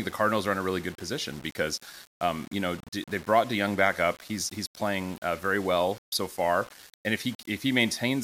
the Cardinals are in a really good position because, um, you know, D- they brought DeJong back up. He's he's playing uh, very well so far, and if he if he maintains